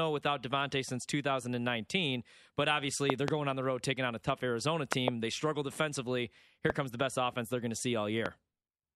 zero oh without Devonte since 2019, but obviously they're going on the road taking on a tough Arizona team. They struggle defensively. Here comes the best offense they're going to see all year.